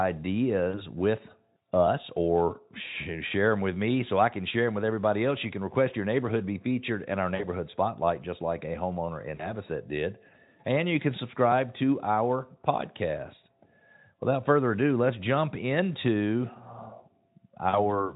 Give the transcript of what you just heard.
ideas with us or sh- share them with me so I can share them with everybody else. You can request your neighborhood be featured in our neighborhood spotlight, just like a homeowner in Avocet did. And you can subscribe to our podcast. Without further ado, let's jump into our